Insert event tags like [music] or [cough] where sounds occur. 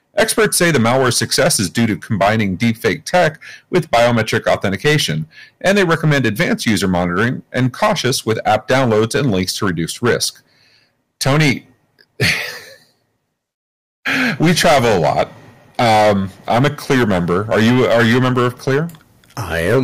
Experts say the malware's success is due to combining deepfake tech with biometric authentication, and they recommend advanced user monitoring and cautious with app downloads and links to reduce risk. Tony, [laughs] we travel a lot um, I'm a Clear member. Are you? Are you a member of Clear? I am.